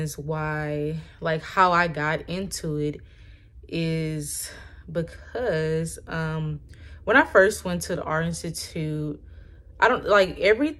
why, like how I got into it is because um, when I first went to the Art Institute, I don't like everything